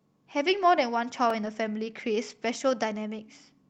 having more than one child in the family creates special dynamics